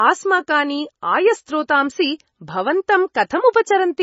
आस्माकानि आयस्रोतांसि भवन्तं कथं उपचरन्ति?